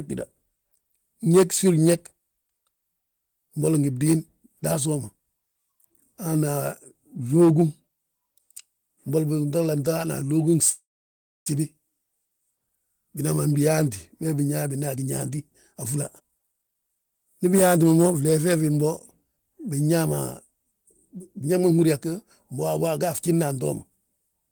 gtída, gñég sir ñég, mboli ngi bdiin daasuma, hana flóogun. Mboli bigolla nto hana glóoguŋ gsibi, bi mana biyaanti, wee binyaa be bina yaa ginyaanti, a fúla. Ndi biyaanti ma mo flee fee fi mbo, binñaa ma, biñaŋ nhúri yaa go, mbo waabo aga gjifna anto ma.